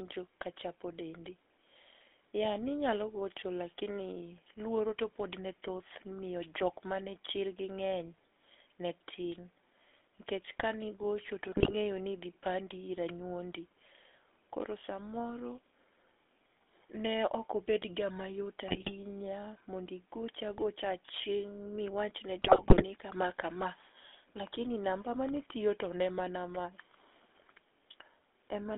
iwinjo ka chapo dendi. E ne inyalo gocho lakini luoro to pod ne thoth omiyo jok mane chirgi ng'eny ne tin, nikech ne ing'eyo ni kane igocho to ne idhi pandi ei anyuondi. Koro samoro ne ok obedga mayot ahinya mondo igoch agocha aching' ma iwach ni jogo ni kama kama, lakini namba mane tiyo to ne mana ma. En